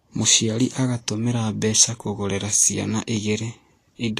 Mũciari agatũmĩra mbeca kũgũrĩra ciana igirĩ indo